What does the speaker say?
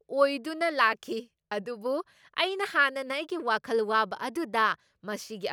ꯑꯣꯏꯗꯨꯅ ꯂꯥꯛꯈꯤ, ꯑꯗꯨꯕꯨ ꯑꯩꯅ ꯍꯥꯟꯅꯅ ꯑꯩꯒꯤ ꯋꯥꯈꯜ ꯋꯥꯕ ꯑꯗꯨꯗ ꯃꯁꯤꯒꯤ